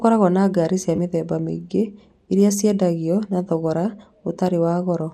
tũkoragwo na ngari cia mĩthemba mĩingĩ iria iendagio na thogora ĩtarĩ ya goro